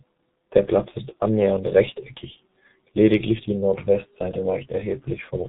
Der Platz ist annähernd rechteckig, lediglich die Nord-West-Seite weicht erheblich vom